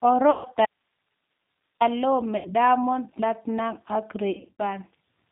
Orotha Salome- Diamond Platnums ak Rayvanny